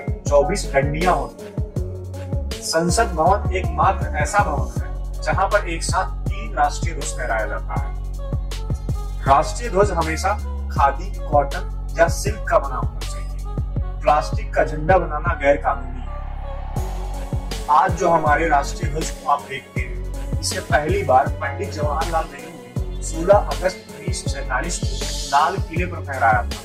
में 24 डंडिया होती हैं संसद भवन एकमात्र ऐसा भवन है जहां पर एक साथ तीन राष्ट्रीय ध्वज फहराया जाता है राष्ट्रीय ध्वज हमेशा खादी कॉटन या सिल्क का बना होना चाहिए प्लास्टिक का झंडा बनाना गैर कानूनी आज जो हमारे राष्ट्रीय ध्वज को आप देखते हैं इसे पहली बार पंडित जवाहरलाल नेहरू ने सोलह अगस्त उन्नीस सैतालीस को लाल किले पर फहराया